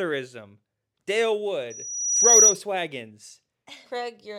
Pantherism, Dale Wood, Frodo Swaggins, Craig, you're